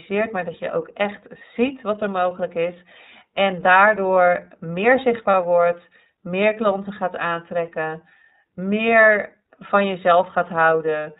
maar dat je ook echt ziet wat er mogelijk is. En daardoor meer zichtbaar wordt, meer klanten gaat aantrekken, meer van jezelf gaat houden.